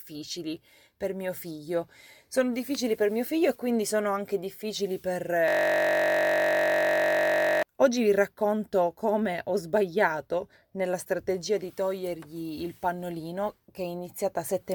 difficili per mio figlio, sono difficili per mio figlio e quindi sono anche difficili per eh, Oggi vi racconto come ho sbagliato nella strategia di togliergli il pannolino che è iniziata sette